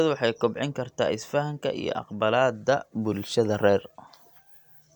waxay kobcin kartaa isfahamka iyo aqbalaadda bulshada rer .